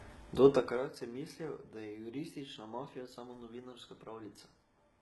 Do takrat sem mislil, da je juristična mafija samo novinarska pravljica.